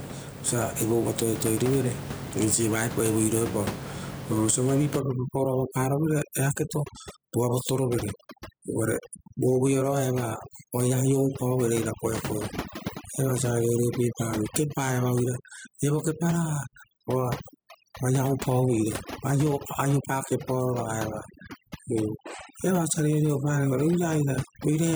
Vosia eva ova toetoerivere oisi vaepao evo iro epa o uvavosia voavi pa pa oo ava paroevere eaketo vo a votorovere vovoi aroa eva oaia aio aupao vere era koekoe, evaita oa reoreopie pavoi kepaevaoira, evo kepa raga oaia aio oupaoveira, aiopa kopaoa eva iu. Eva osia reoreoparai uvare